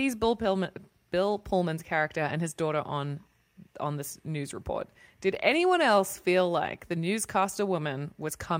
sees Bill Bill Pullman's character and his daughter on on this news report. Did anyone else feel like the newscaster woman was coming